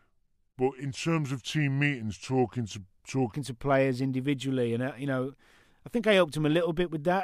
But in terms of team meetings, talking to talking to players individually, and uh, you know, I think I helped him a little bit with that.